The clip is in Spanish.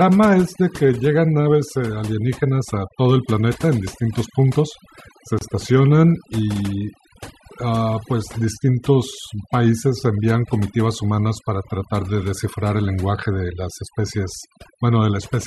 trama es de que llegan naves eh, alienígenas a todo el planeta en distintos puntos, se estacionan y ah, pues distintos países envían comitivas humanas para tratar de descifrar el lenguaje de las especies, bueno, de la especie